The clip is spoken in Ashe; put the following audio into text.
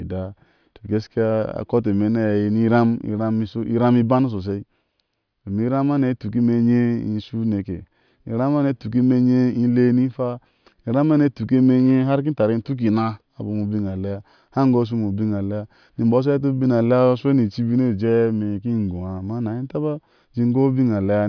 yedda tɔ gaskiuya a kɔti imeni aɛi ni iram iram iban sosai. domin iram hane ituk ime mye imshu u neke iram hane ituk ime inye ile nim hwa, iran hane ituk ime inye har ki intari tuk inna, abom u bin a lea hańe goshime ubin alea ni mbɔɔ asha hɛti ubin alea u shɔni icibi ni ejɛ lime in kin góa amma inali intaba in jé goi ubinalea